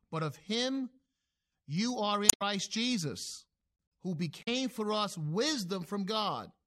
But of him you are Christ Jesus, who became for us wisdom from God,